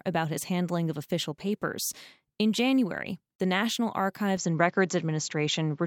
about his handling of official papers. In January, the National Archives and Records Administration